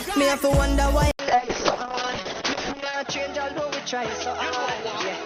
me have to wonder why life so hard. Nothing not change although we try so hard. Yeah,